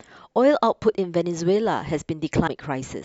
oil output in Venezuela has been declining economic crisis